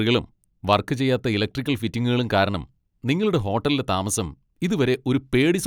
മുറികളും, വർക്ക് ചെയ്യാത്ത ഇലക്ട്രിക്കൽ ഫിറ്റിംഗുകളും കാരണം നിങ്ങളുടെ ഹോട്ടലിലെ താമസം ഇതുവരെ ഒരു പേടി